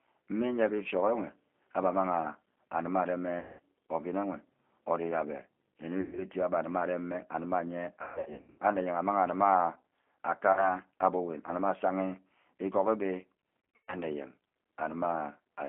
mme iyebe ífíok ewe abbe amangha aguma areme ovin ewe ori abbe igwume íbereti abbe aguma areme, areme ayen ana eyen. anor eyen aguma amang akanna abuwen. agumasaní ígohobe gah ane eyen anumeh